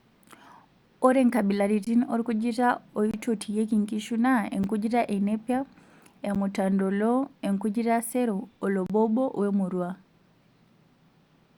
Ore nkabilaritin orkujita oitotieki nkishuu naa enkujita enepia, emutantoloo, enkujita sero, olobobo wemurua.